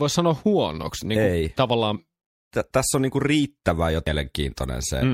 voi sanoa huonoksi. Niinku, ei. Tavallaan T- tässä on niinku riittävä jotenkin mielenkiintoinen se